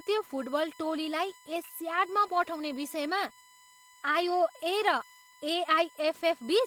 football टोलीलाई एसियाडमा पठाउने विषयमा आइओए र एआइएफएफबिच